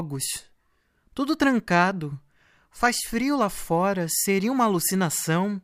fogos. Tudo trancado. Faz frio lá fora. Seria uma alucinação?